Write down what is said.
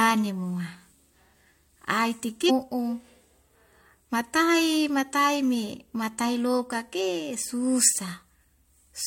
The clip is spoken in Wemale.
moa aitike saimu'u matai matai me matai loka ke susa